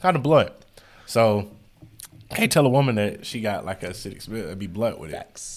kind of blunt. So can't tell a woman that she got like a acidic smell would be blunt with it. Facts.